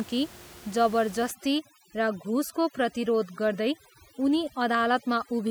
जबरजस्ती र घुसको प्रतिरोध गर्दै उनी अदालतमा